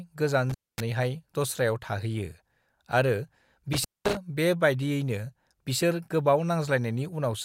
गोजान जानानैहाय दस्रायाव थाहैयो आरो बेबेबायदिनो बिसोर गोबाव नांज्लायनायनि उनावसो